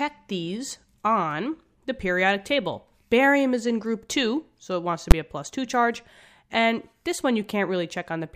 check these on the periodic table. Barium is in group 2, so it wants to be a plus 2 charge. And this one you can't really check on the